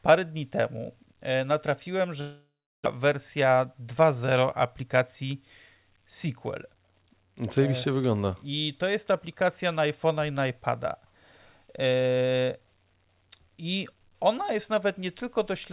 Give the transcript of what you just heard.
parę dni temu natrafiłem, że wersja 2.0 aplikacji SQL. E, Zajebiście wygląda. I to jest aplikacja na iPhone'a i na iPada. E, I ona jest nawet nie tylko do